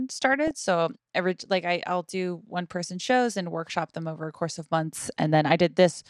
started. So every like I, I'll do one person shows and workshop them over a course of months. And then I did this